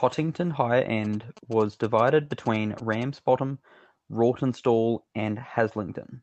Tottington Higher End was divided between Ramsbottom, Rawtenstall and Haslingden.